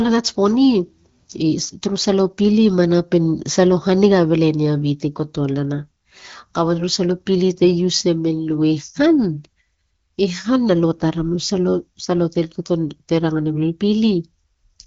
tsponi turu salo pili manapin salo haniga balenia biti kotolana. Kaba tru salo pili te use emen lui han. i han u salo te ranga nemulumu pili e